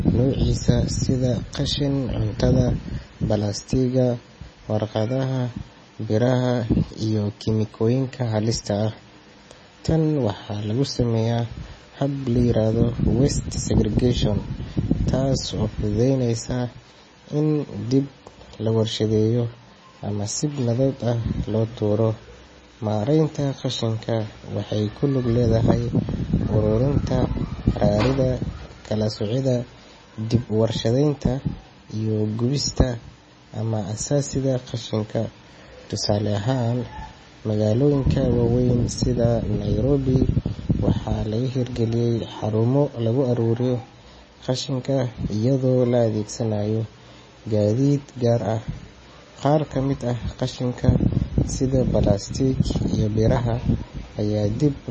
nuuciisa sida qashin cuntada, balaastigga, warqadda, biraha iyo kiimikooyinka halista ah. Tan waxaa lagu sameeyaa hab la yiraahdo waste segregation, taas oo fududeynaysa in dib loo warshadeeyo ama si nabad ah loo tuuro. Maraynta qashinka waxay ku lug leedahay ururinta, raridda, kala soocidda, dib-u-warshadaynta iyo gubista ama aasidda qashinka. Tusaale ahaan, magaalooyinka waaweyn sida Nairobi waxaa laga hirgaliyay xarumo lagu aruuriyo qashinka iyadoo la adeegsanayo gaadiid gaar ah. Qaar ka mid ah qashinka sida balaastigga iyo biraha ayaa dib